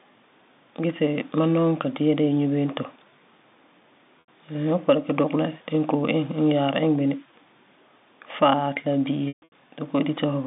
gee ti mam nɔŋɛ ka dia de la yubento. Fu sãn kɔ'ɔm dikɛ dɔgelɛ iŋe Ko'om iŋɛ, iŋe yaarum iŋɛ, faa ti la bi'e ya ti fu Ko'om dita fu